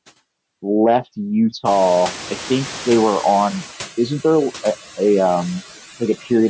left Utah, I think they were on, isn't there a, a um like a period